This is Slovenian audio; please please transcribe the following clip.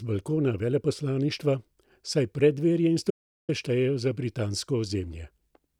balkona veleposlaništva, saj preddverje in štejejo za britansko ozemlje.